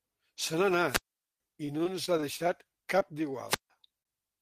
Se n'ha anat, i no ens ha deixat cap d'igual.